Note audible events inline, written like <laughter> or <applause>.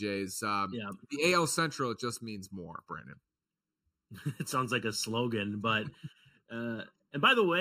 Jays. Um, yeah. The AL Central it just means more, Brandon. <laughs> it sounds like a slogan, but. <laughs> Uh, and by the